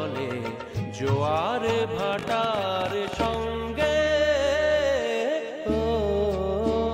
জোয়ার ভাটার সঙ্গে ও